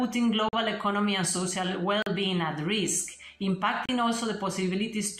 putting global economy and social well being at risk. Impacting also the possibilities